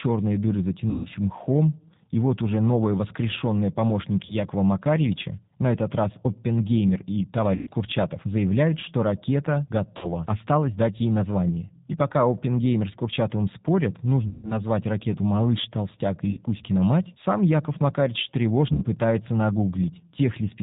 черные дыры затянулись мхом, и вот уже новые воскрешенные помощники Якова Макаревича, на этот раз Оппенгеймер и товарищ Курчатов, заявляют, что ракета готова. Осталось дать ей название. И пока Опенгеймер с Курчатовым спорят, нужно назвать ракету «Малыш», «Толстяк» или «Кузькина мать», сам Яков Макарич тревожно пытается нагуглить, тех ли